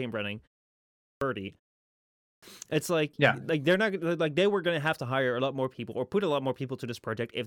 game running thirty. it's like yeah, like they're not like they were gonna have to hire a lot more people or put a lot more people to this project if